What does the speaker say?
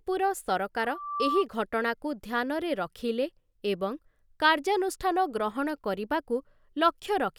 ସରକାର ଏହି ଘଟଣାକୁ ଧ୍ୟାନରେ ରଖିଲେ ଏବଂ କାର୍ଯ୍ୟାନୁଷ୍ଠାନ ଗ୍ରହଣ କରିବାକୁ ଲକ୍ଷ୍ୟ